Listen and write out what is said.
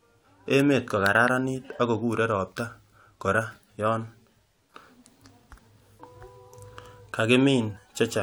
emet kokararanit akokure ropta kora yon kakimin chechang